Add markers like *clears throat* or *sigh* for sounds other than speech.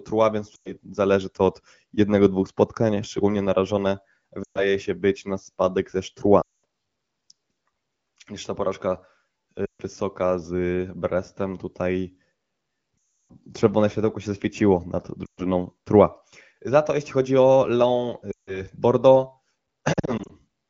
Trua. więc tutaj zależy to od jednego, dwóch spotkań, szczególnie narażone się być na spadek też Trua. Jeszcze ta porażka e, wysoka z Brestem tutaj, czerwone światełko się zaświeciło nad drużyną Trua. Za to, jeśli chodzi o Lyon Bordeaux, *clears throat*